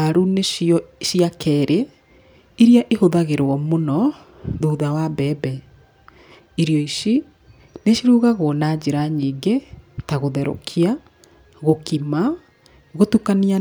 Waru nĩcio cia kerĩ iria ihũthagĩrwo mũno thutha wa mbembe. Irio ici nĩcirugagwo na njĩra nyingĩ ta gũtherũkia, gũkima, gũtukania